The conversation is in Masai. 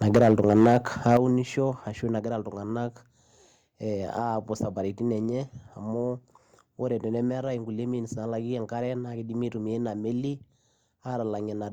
nagira iltungana aunisho ashu nagira iltungana ee apuo isafarini enye, amu ore temeetae kulie means, nalangieki enkare naa kidimi aitumia ina meli atalangie enaduo